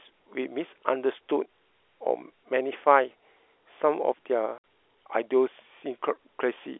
we misunderstood or some of their